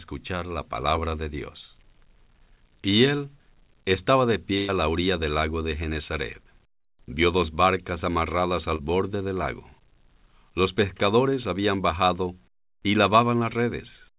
escuchar la palabra de Dios. Y él estaba de pie a la orilla del lago de Genezaret. Vio dos barcas amarradas al borde del lago. Los pescadores habían bajado y lavaban las redes.